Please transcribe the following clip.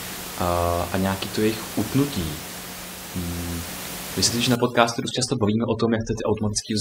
a, eh, a nějaký to jejich utnutí. Mm, my se totiž na podcastu dost často bavíme o tom, jak ty, ty automatické